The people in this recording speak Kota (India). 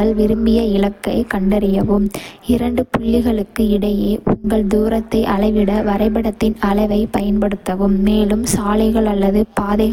விரும்பிய இலக்கைக் கண்டறியவும். இரண்டு புள்ளிகளுக்கு இடையே உள்ள தூரத்தை அளவிட வரைபடத்தின் அளவைப் பயன்படுத்தவும், மேலும் சாலைகள் அல்லது பாதைகளைக்